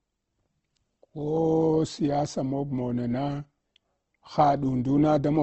Ko siyasa mog mawa na na haɗundu na da mog